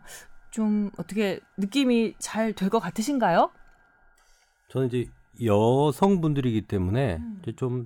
좀 어떻게 느낌이 잘 될 것 같으신가요? 저는 이제 여성분들이기 때문에 음. 이제 좀